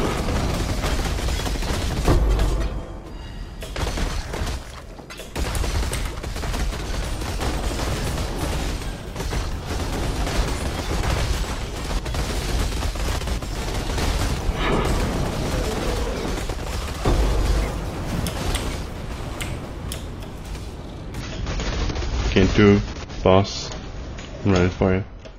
can do, boss. I'm ready for you.